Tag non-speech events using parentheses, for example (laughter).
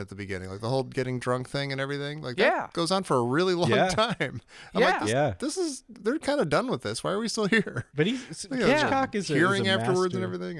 at the beginning, like the whole getting drunk thing and everything, like yeah. that goes on for a really long yeah. (laughs) time. I'm yeah. Like, this, yeah, this is they're kind of done with this. Why are we still here? But he's (laughs) Hitchcock yeah. is hearing is afterwards and everything,